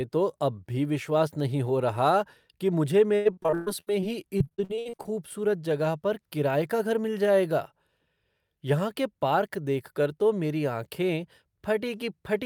तो अब भी विश्वास नहीं हो रहा कि मुझे मेरे पड़ोस में ही इतनी ख़ूबसूरत जगह पर किराए का घर मिल जाएगा। यहाँ के पार्क देखकर तो मेरी ऑंखें फटी की फटी